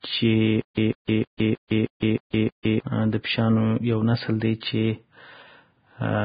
لومړی:چی دپیشیانو یو نسل دی چی ا